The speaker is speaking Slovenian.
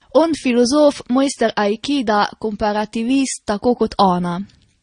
On filozof, mojster aikida, komparativist, tako kot ona.